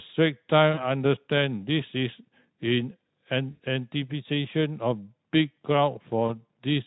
Strait Time understand this is in an anticipation of big crowd for these